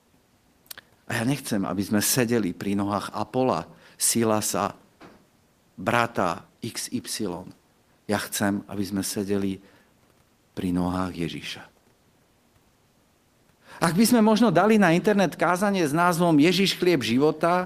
A ja nechcem, aby sme sedeli pri nohách Apola, Silasa, brata XY. Ja chcem, aby sme sedeli pri nohách Ježiša. Ak by sme možno dali na internet kázanie s názvom Ježiš chlieb života,